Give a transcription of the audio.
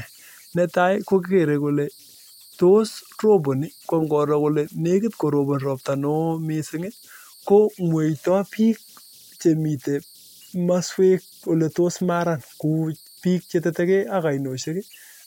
netai kokeree kolee tos roboni kongoroo kole nekit korobon robtaa noo komwetoo bik chemitei maswek oletos maran